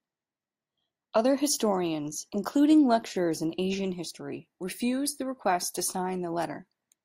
Other historians, including lecturers in Asian history, refused the request to sign the letter.